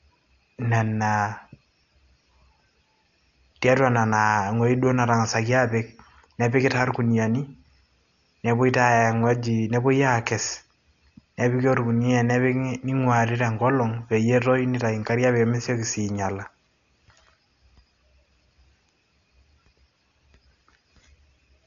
nona tiaatua wuejitin duo natangasi apik nepiki taa irkuniani nepui taa aya ewueji nepuoi aakes nepiki orkunia nepiki ninguari tenkolong peyie eitau nkariak pemesieki sii ainyala.